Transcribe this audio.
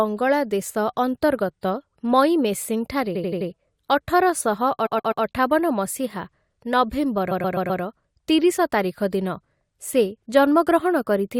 ବଙ୍ଗଳା ଦେଶ ଅନ୍ତର୍ଗତ ମଇମେସିଂଠାରେ ଅଠରଶହ ଅଠାବନ ମସିହା ନଭେମ୍ବର ତିରିଶ ତାରିଖ ଦିନ ସେ ଜନ୍ମଗ୍ରହଣ କରିଥିଲେ